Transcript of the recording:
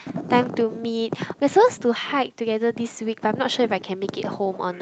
time to meet we are supposed to hike together this week but I'm not sure if I can make it home or